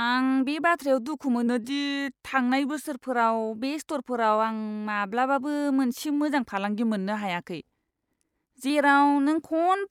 आं बे बाथ्रायाव दुखु मोनो दि थांनाय बोसोरफोराव बे स्ट'रफोराव आं माब्लाबाबो मोनसे मोजां फालांगि मोननो हायाखै, जेराव नों खनफ्रोमबो